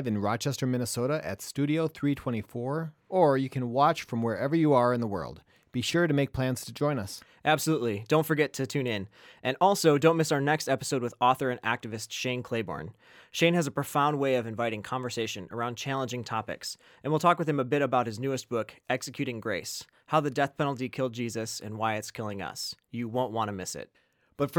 in Rochester, Minnesota at Studio 324, or you can watch from wherever you are in the world. Be sure to make plans to join us. Absolutely. Don't forget to tune in. And also, don't miss our next episode with author and activist Shane Claiborne. Shane has a profound way of inviting conversation around challenging topics, and we'll talk with him a bit about his newest book, Executing Grace How the Death Penalty Killed Jesus and Why It's Killing Us. You won't want to miss it. But for